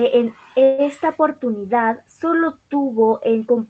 que en esta oportunidad sólo tuvo en